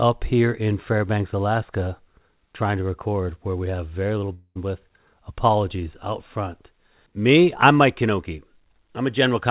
up here in Fairbanks, Alaska, trying to record where we have very little bandwidth. Apologies out front. Me, I'm Mike Knoche. I'm a general